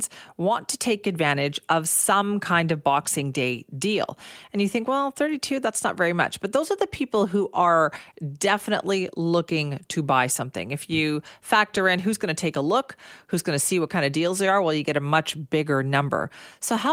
want to take advantage of some kind of Boxing Day deal. And you think, well, 32, that's not very much. But those are the people who are definitely looking to buy something. If you factor in who's going to take a look, who's going to see what kind of deals there are, well, you get a much bigger number. So, how